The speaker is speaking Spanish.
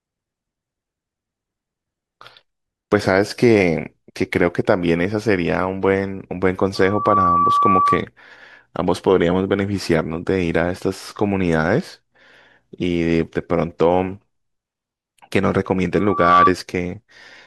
Pues sabes que, que creo que también esa sería un buen, un buen consejo para ambos, como que Ambos podríamos beneficiarnos de ir a estas comunidades y de, de pronto que nos recomienden lugares que,